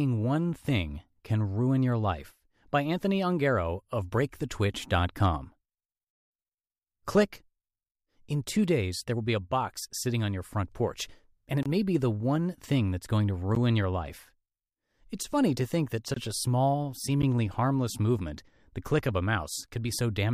One Thing Can Ruin Your Life by Anthony Ungaro of BreakTheTwitch.com. Click. In two days, there will be a box sitting on your front porch, and it may be the one thing that's going to ruin your life. It's funny to think that such a small, seemingly harmless movement, the click of a mouse, could be so